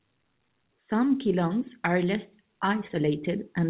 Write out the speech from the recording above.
Some kelongs are less isolated and